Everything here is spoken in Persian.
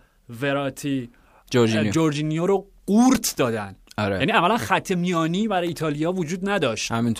وراتی جورجینیو, رو قورت دادن آره. یعنی عملا خط میانی برای ایتالیا وجود نداشت